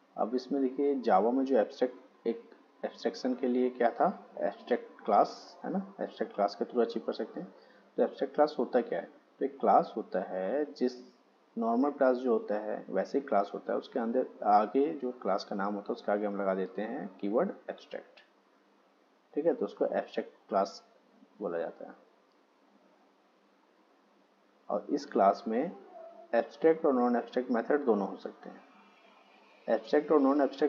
अब इसमें देखिए जावा में जो एब्स्ट्रैक्ट एक एब्स्ट्रैक्शन के लिए क्या था एब्स्ट्रैक्ट क्लास है ना एब्स्ट्रैक्ट क्लास के थ्रू अचीव कर सकते हैं तो एब्स्ट्रैक्ट क्लास होता क्या है तो एक क्लास होता है जिस नॉर्मल क्लास जो होता है वैसे ही क्लास होता है उसके अंदर आगे जो क्लास का नाम होता है उसके आगे हम लगा देते हैं कीवर्ड एब्स्ट्रैक्ट ठीक है तो उसको एब्स्ट्रैक्ट क्लास बोला जाता है और इस क्लास में एब्स्ट्रैक्ट और नॉन एब्स्ट्रैक्ट मेथड दोनों हो सकते हैं एब्स्ट्रैक्ट और नॉन एब्स्ट्रैक्ट